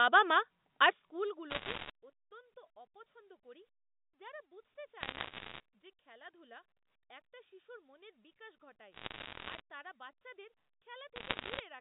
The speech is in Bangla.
বাবা মা আর স্কুলগুলোকে অত্যন্ত অপছন্দ করি যারা বুঝতে চায় না যে খেলাধূলা একটা শিশুর মনের বিকাশ ঘটায় আর তারা বাচ্চাদের খেলা থেকে দূরে